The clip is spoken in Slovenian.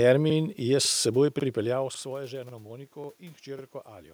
Ermin je s seboj pripeljal svojo ženo Moniko in hčerko Ajlo.